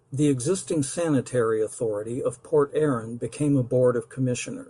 The existing sanitary authority of Port Erin became a board of Commissioners.